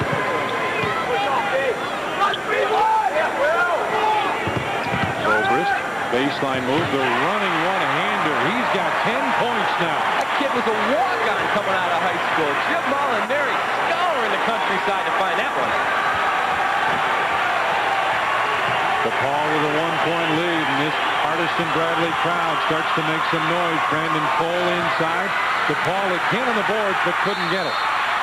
Zobrist, baseline move, the running one-hander. He's got 10 points now. That kid was a walk-on coming out of high school. Jim Molinari in the countryside to find that one. DePaul with a one-point lead, and this Artisan Bradley crowd starts to make some noise. Brandon Cole inside. Paul again on the boards, but couldn't get it.